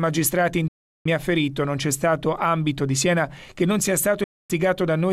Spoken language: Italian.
magistrati mi ha ferito, non c'è stato ambito di Siena che non sia stato investigato da noi